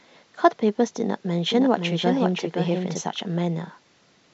court papers did not mention what triggered him to behave in such A manner